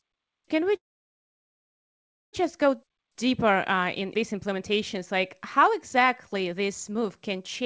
Can we just go deeper uh, in these implementations, like how exactly this move can